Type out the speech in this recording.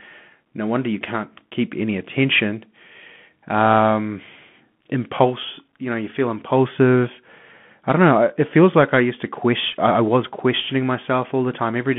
No wonder you can't keep any attention. Um, impulse, you know, you feel impulsive. I don't know. It feels like I used to question. I was questioning myself all the time. Every